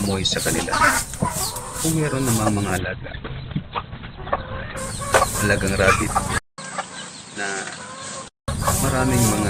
amoy sa kanila kung meron namang mga alaga alagang rabbit na maraming mga